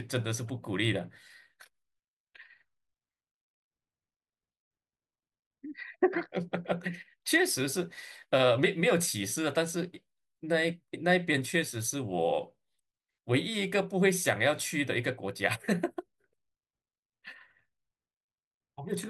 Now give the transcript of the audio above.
真的是不鼓励的，确实是，呃，没没有歧视的，但是那一那一边确实是我唯一一个不会想要去的一个国家。我没有去